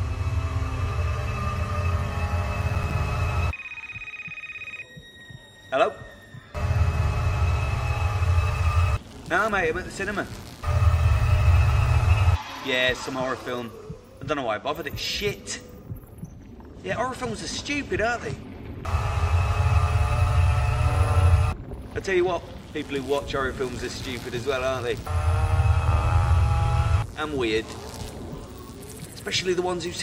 Hello? No, mate, about the cinema. Yeah, some horror film. I don't know why I bothered. It's shit. Yeah, horror films are stupid, aren't they? I tell you what, people who watch horror films are stupid as well, aren't they? and weird. Especially the ones who sit